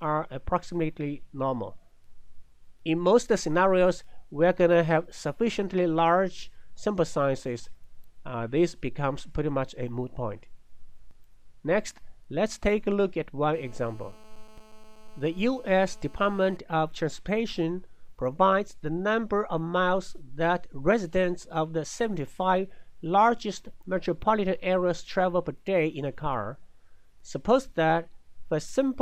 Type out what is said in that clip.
are approximately normal. In most scenarios, we're going to have sufficiently large sample sizes. Uh, this becomes pretty much a moot point. Next, let's take a look at one example. The U.S. Department of Transportation provides the number of miles that residents of the 75 largest metropolitan areas traveled per day in a car. Suppose that for a simple